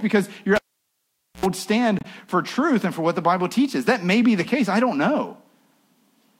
because you're bold stand for truth and for what the Bible teaches. That may be the case. I don't know.